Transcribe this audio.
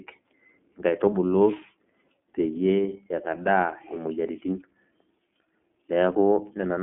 inkaitubulu peyie eng'adaa imoyiaritin. Neeku nena